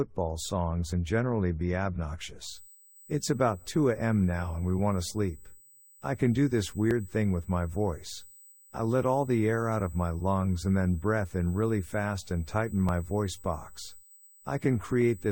football songs and generally be obnoxious. It's about 2 a.m. now and we want to sleep. I can do this weird thing with my voice. I let all the air out of my lungs and then breath in really fast and tighten my voice box. I can create this